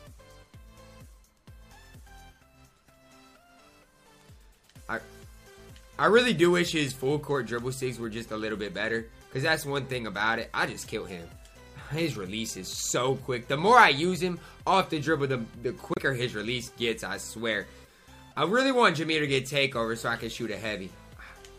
I, I really do wish his full court dribble sticks were just a little bit better. Because that's one thing about it. I just kill him his release is so quick. The more I use him off the dribble, the, the quicker his release gets, I swear. I really want Jameer to get takeover so I can shoot a heavy.